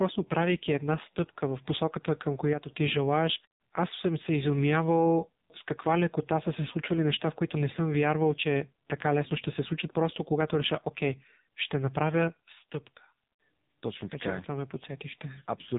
просто правейки една стъпка в посоката, към която ти желаеш, аз съм се изумявал с каква лекота са се случвали неща, в които не съм вярвал, че така лесно ще се случат, просто когато реша, окей, ще направя стъпка. Точно така. Така че за е. това ме подсетихте. Абсолютно